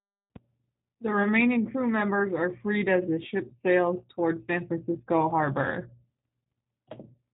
The remaining crew members are freed as the ship sails towards San Francisco harbor.